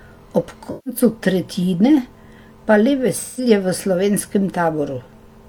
Ob koncu tretjine pa le veselje v slovenskem taboru.